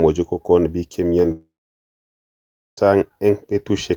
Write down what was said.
komuchi kokon biik chemyandos chechang' eng' betusiek